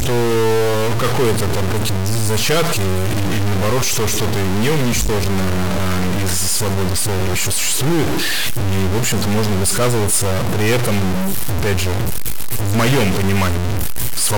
что какое-то там какие-то зачатки или, или наоборот, что что-то неуничтоженное уничтоженное э, из свободы слова еще существует. И, в общем-то, можно высказываться при этом, опять же, в моем понимании